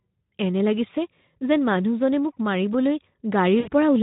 এনে লাগিছে যেন মানুহজনে মোক মাৰিবলৈ গাড়ীৰ পৰা